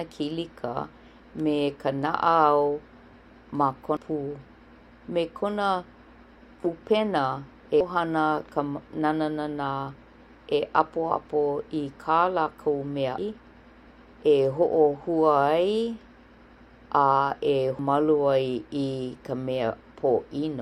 kilika me ka naʻau ma kona ʻōpū. Me kona ʻupena, e hoʻohana ka nananana e ʻapoʻapo i kā lākou mea e hoʻohua ai, a e hoʻomalu ai i ka mea pōʻino